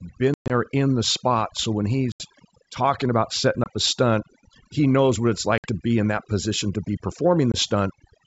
been there in the spot. So when he's talking about setting up a stunt, he knows what it's like to be in that position to be performing the stunt